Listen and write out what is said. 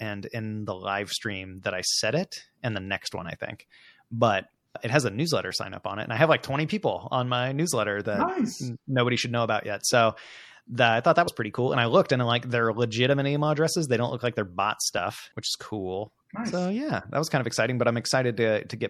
and in the live stream that I said it, and the next one I think, but. It has a newsletter sign up on it, and I have like 20 people on my newsletter that nice. n- nobody should know about yet. So that I thought that was pretty cool. And I looked and I'm like, they're legitimate email addresses. They don't look like they're bot stuff, which is cool. Nice. So yeah, that was kind of exciting, but I'm excited to to get